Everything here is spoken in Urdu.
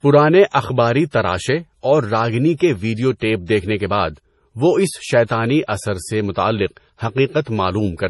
پرانے اخباری تراشے اور راگنی کے ویڈیو ٹیپ دیکھنے کے بعد، وہ اس شیطانی اثر سے متعلق حقیقت معلوم